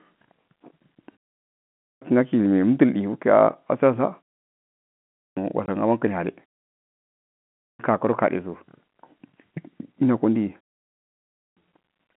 naki men unfudi umki asa asa wasan asan muki hali gakuro gade so kina kundi